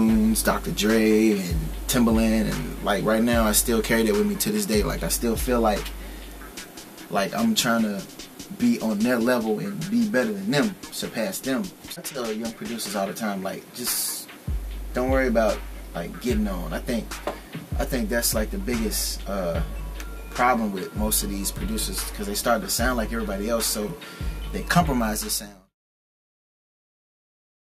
Neptunes, Dr. Dre, and Timbaland, and like right now I still carry that with me to this day. Like I still feel like like I'm trying to be on their level and be better than them, surpass them. I tell young producers all the time, like just don't worry about like getting on. I think I think that's like the biggest uh, problem with most of these producers because they start to sound like everybody else. So they compromise the sound because they trying to like get on